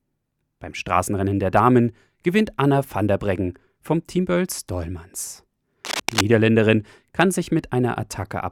Beim Straßenrennen der Damen gewinnt Anna van der Breggen vom Team Bölls Dollmanns. Die Niederländerin kann sich mit einer Attacke